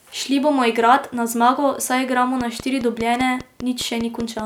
Šli bomo igrat, na zmago, saj igramo na štiri dobljene, nič še ni končano.